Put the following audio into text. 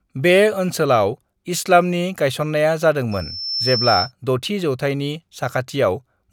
बे ओनसोलाव इस्लामनि गायसननाया जादोंमोन जेब्ला 6 थि जौथायनि साखाथियाव